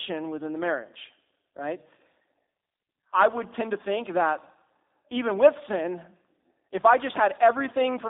within the marriage, right? I would tend to think that even with sin, if I just had everything